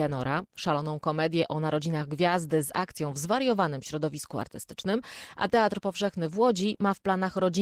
tenora, szaloną komedię o narodzinach gwiazdy z akcją w zwariowanym środowisku artystycznym, a Teatr Powszechny w Łodzi ma w planach rodzinę